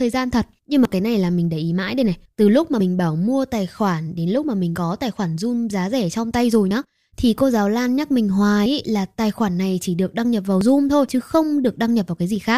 thời gian thật. Nhưng mà cái này là mình để ý mãi đây này. Từ lúc mà mình bảo mua tài khoản đến lúc mà mình có tài khoản Zoom giá rẻ trong tay rồi nhá thì cô giáo Lan nhắc mình hoài ý, là tài khoản này chỉ được đăng nhập vào Zoom thôi chứ không được đăng nhập vào cái gì khác.